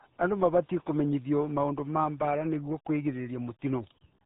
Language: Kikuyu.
Andü mabatiĩ kũmenyithio maũndũ ma bara nĩguo kũgirĩrĩria mĩtino